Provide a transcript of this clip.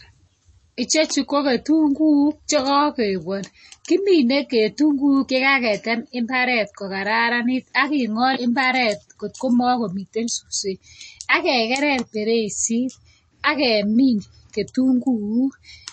ichek chu ko ketunguuk chekakebal. kimine ketunguuk chekaketem mbaret kokararanit aking'ot mbaret kotko makomiten suswek, akekerer, akemin ketunguuk,